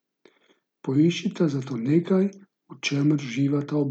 Poiščita zato nekaj, v čemer uživata oba.